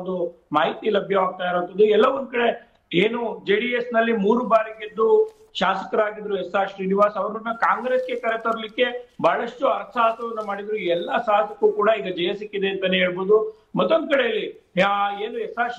ಒಂದು ಮಾಹಿತಿ ಲಭ್ಯವಾಗ್ತಾ ಇರೋದು ಎಲ್ಲ ಒಂದ್ ಕಡೆ ಏನು ಜೆಡಿಎಸ್ ನಲ್ಲಿ ಮೂರು ಬಾರಿ ಗೆದ್ದು ಶಾಸಕರಾಗಿದ್ರು ಎಸ್ ಆರ್ ಶ್ರೀನಿವಾಸ್ ಅವರನ್ನ ಕಾಂಗ್ರೆಸ್ಗೆ ತರಲಿಕ್ಕೆ ಬಹಳಷ್ಟು ಅರ್ಥಾರ್ಥವನ್ನ ಮಾಡಿದ್ರು ಎಲ್ಲಾ ಸಾಹಸಕ್ಕೂ ಕೂಡ ಈಗ ಜಯ ಸಿಕ್ಕಿದೆ ಅಂತಾನೆ ಹೇಳ್ಬೋದು ಮತ್ತೊಂದ್ ಕಡೆಯಲ್ಲಿ ಏನು ಎಸ್ ಆರ್